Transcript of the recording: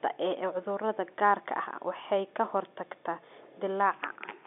ah ee cudurrada gaarka ah waxay ka hortagtaa dillaaca.